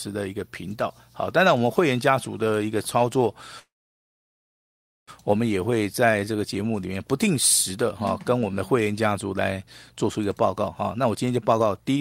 师的一个频道，好，当然我们会员家族的一个操作，我们也会在这个节目里面不定时的哈，跟我们的会员家族来做出一个报告哈，那我今天就报告第一